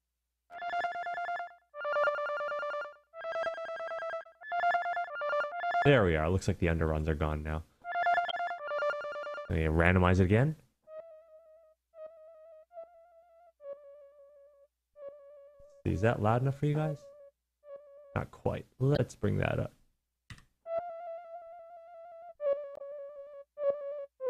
There we are. Looks like the underruns are gone now. Let me randomize it again. Is that loud enough for you guys? Not quite. Let's bring that up.